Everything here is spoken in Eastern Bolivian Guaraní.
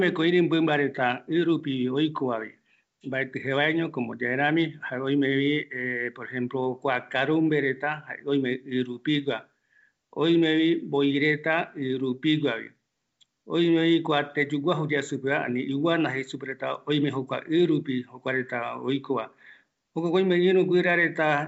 Oimeko mbaemɨmba reta ɨ rupi oikovavi, mbaetɨ jevaeño, kua karumbe reta öime ɨ rupigua, öimevi mboireta, öimevi teyuguaju, ani iguana jei superetava, öimevi guirareta